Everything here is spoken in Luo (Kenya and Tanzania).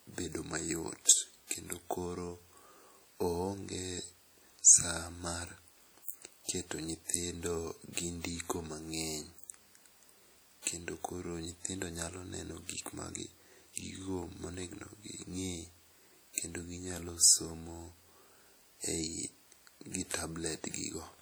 bedo e yo ma yot kendo koro oonge saa mar keto nyithindo gi ndiko ma ngeny kendo koro nyithindo nyalo neno gik ma gigo ma onegno gi nge kendo gi nyalo somo e i gi tablet gi no.